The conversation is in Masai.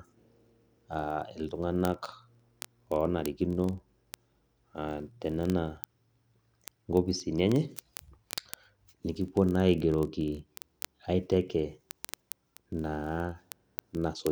iltung'anak onarikino tenena nkopisini enye, nikipuo naa aigeroki ai teke naa nasuju.